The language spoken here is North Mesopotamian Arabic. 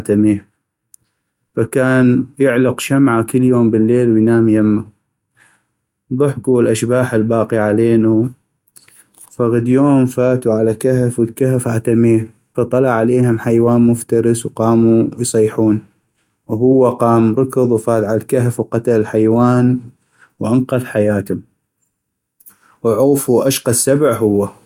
العتميي فكان يعلق شمعة كل يوم بالليل وينام يمه ، ضحكو الاشباح الباقي علينو ، فغد يوم فاتو على كهف والكهف عتميي فطلع عليهم حيوان مفترس وقاموا يصيحون ، هو قام ركض وفات عالكهف وقتل الحيوان وانقذ حياتم ، وعغفو اشقد سبع هو.